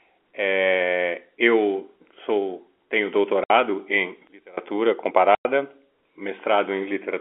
É, eu sou, tenho doutorado em literatura comparada, mestrado em literatura